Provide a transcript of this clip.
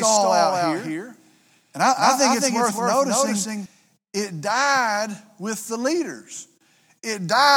stall out here? And I, I think it's worth noticing it died with the leaders. It died